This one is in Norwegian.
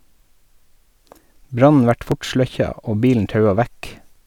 Brannen vart fort sløkkja og bilen taua vekk.